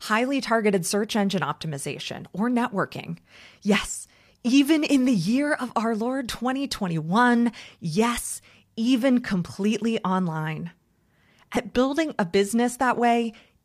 highly targeted search engine optimization, or networking. Yes, even in the year of our Lord 2021, yes, even completely online and that building a business that way